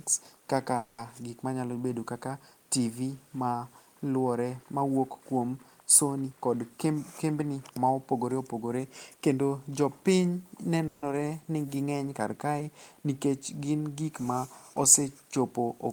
kaka gikmanyalo bedo kaka tivi mawuok kuom sony kod kembni ma opogore opogore kendo jopiny nenore ni ging'eny karkae nikech gin gikma osechopo